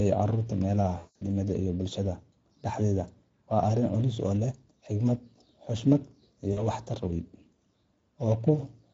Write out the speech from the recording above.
carruurta meelaha diimeed iyo bulshada dhexdeeda waa arrin culus oo leh xigmad, xushmad, iyo waxtar weyn oo ku